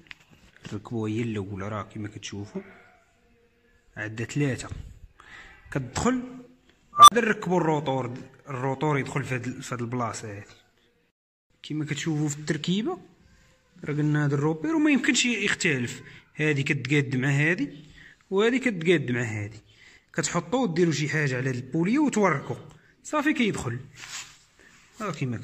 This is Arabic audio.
نركبوها هي الاولى راه كما كتشوفوا عندها ثلاثه كتدخل عاد نركبوا الروتور الروتور يدخل في هاد البلاصه هادي كما كتشوفوا في التركيبه راه قلنا هذا الروبير وما يمكنش يختلف هذه كتقاد مع هذه وهذه كتقاد مع هذه كتحطو ديروا شي حاجه على هاد البوليه وتوركو صافي كيدخل ها آه، كما